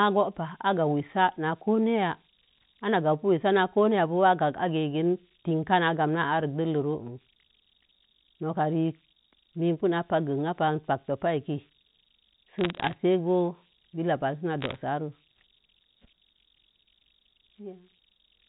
ma'a gowu ba'a nok roulo'u ma gowu pa. i gam na kə wesa na kone. yelya ugei sə ai gak wesa'a nako neya kenken na gamna, na ko neyal dəllə roa'a. Nok karin mii in pina pakə gəyan pa topaki akei kon hillək palin boo si nadosare